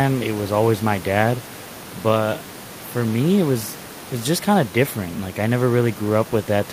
them, it was always my dad. But for me, it was it's just kind of different. Like I never really grew up with that